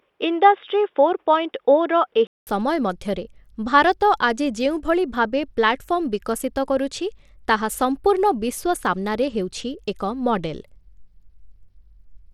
Industry four point o ର ଏହି ସମୟ ମଧ୍ୟରେ ଭାରତ ଆଜି ଯେଉଁଭଳି ଭାବେ ପ୍ଲାଟଫର୍ମ ବିକଶିତ କରୁଛି, ତାହା ସମ୍ପୂର୍ଣ୍ଣ ବିଶ୍ୱ ସାମ୍ନାରେ ହେଉଛି ଏକ ମଡେଲ ।